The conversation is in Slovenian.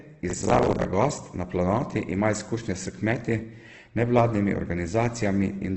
iz Zavoda Gost na Planoti ima izkušnje s kmeti, nevladnimi organizacijami in